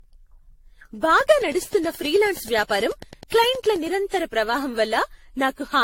బాగా నడుస్తున్న ఫ్రీలాన్స్ వ్యాపారం, క్లయింట్ల నిరంతర ప్రవాహం వల్ల నాకు